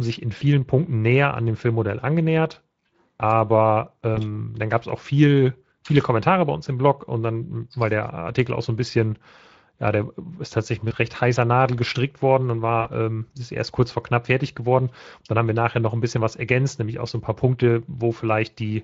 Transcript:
sich in vielen Punkten näher an dem Filmmodell angenähert, aber ähm, dann gab es auch viel viele Kommentare bei uns im Blog und dann, weil der Artikel auch so ein bisschen, ja, der ist tatsächlich mit recht heißer Nadel gestrickt worden und war, ähm, ist erst kurz vor knapp fertig geworden. dann haben wir nachher noch ein bisschen was ergänzt, nämlich auch so ein paar Punkte, wo vielleicht die